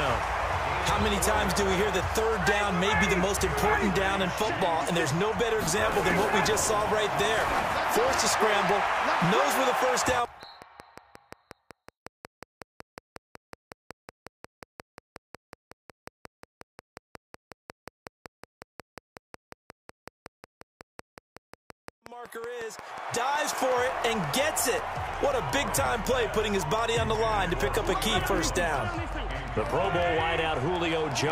down. How many times do we hear that third down may be the most important down in football, and there's no better example than what we just saw right there. Forced to scramble, knows where the first down... marker is, dives for it, and gets it. What a big-time play, putting his body on the line to pick up a key first down. The Pro Bowl wideout Julio